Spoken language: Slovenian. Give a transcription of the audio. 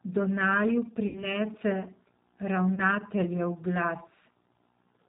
Do naju prinese ravnateljev glas.